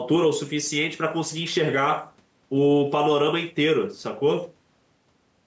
altura o suficiente para conseguir enxergar o panorama inteiro, sacou?